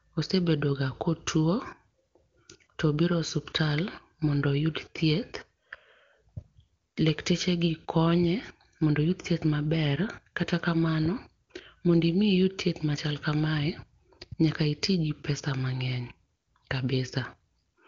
osebedo ga ka otuo to obiro osiptal mondo oyud thieth lakteche gi konye mondo mi oyud thieth ma ber .Kata kamano mondo mi iyud thieth ma chal kamae nyaka iti gi pesa mangeny kabisa.